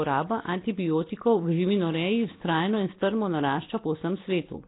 poraba antibiotikov v živinoreji vztrajno in strmo narašča po vsem svetu.